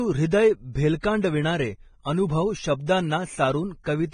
हृदय भेलकांडविणारे अनुभव शब्दांना सारुन कवितेत